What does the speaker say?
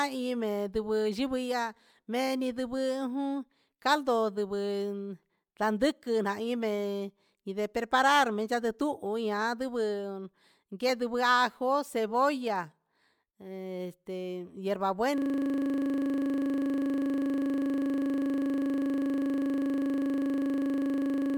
na'ime nduvu yuvi ihá, memi ndejin jun calde ndeven ndanduku na'a híme ndeime preparar miye ndetukuiña'a nduvo kedoi ajo, cebolla, este iherva buenas,